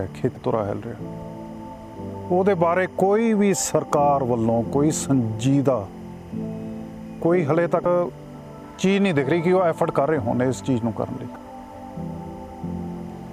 ਖੇਤੀ ਧੁਰਾ ਹਿਲ ਰਿਹਾ ਉਹਦੇ ਬਾਰੇ ਕੋਈ ਵੀ ਸਰਕਾਰ ਵੱਲੋਂ ਕੋਈ ਸੰਜੀਦਾ ਕੋਈ ਹਲੇ ਤੱਕ ਚੀਜ਼ ਨਹੀਂ ਦਿਖ ਰਹੀ ਕਿ ਉਹ ਐਫਰਟ ਕਰ ਰਹੇ ਹੋਣ ਇਸ ਚੀਜ਼ ਨੂੰ ਕਰਨ ਲਈ